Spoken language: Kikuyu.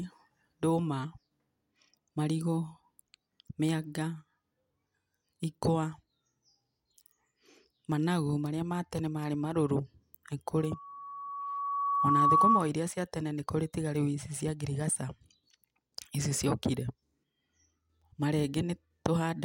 ndũma, marigũ, mĩanga, ikwa, managu marĩa matene marĩ marũrũ nĩ kũrĩ. Ona thũkũma o iria cia tene nĩ kũrĩ tiga rĩu ici cia ngirigaca ici ciokire,.Marenge nĩ tũhandaga